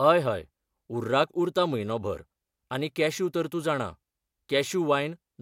हय हय उर्राक उरता म्हयनो भर आनी कॅश्यू तर तूं जाणां कॅश्यू वायन